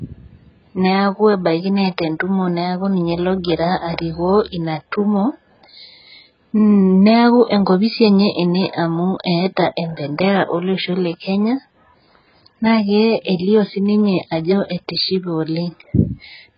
Neeku ebaiki neeta entumo neeku ninye okira arikoo ina tumo, neeku enkopisi enye ene amu eata embendera olosho lekenya. Naa kelio sininye ajo etishipe oleng'.